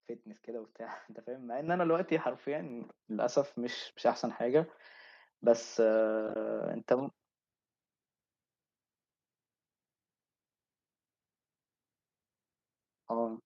كده وبتاع أنت فاهم مع إن أنا دلوقتي حرفيا للأسف مش مش أحسن حاجة بس آه أنت م- اه